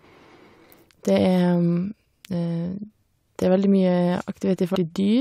det er Det er veldig mye aktivitet i forhold til dyr.